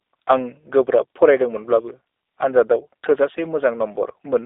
आं गोब्राब फरायदोंमोनब्लाबो, आनजादआव थोजासे मोजां नम्बर